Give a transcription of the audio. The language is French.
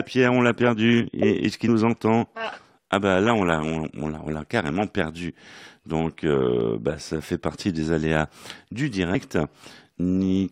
Pierre, on l'a perdu. Et, est-ce qu'il nous entend ah. ah. bah là, on l'a, carrément perdu. Donc, euh, bah, ça fait partie des aléas du direct. Nicolas